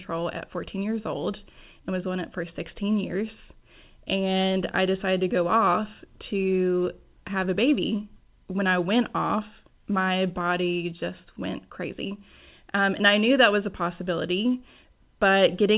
control at 14 years old and was on it for 16 years. And I decided to go off to have a baby. When I went off, my body just went crazy. Um, and I knew that was a possibility, but getting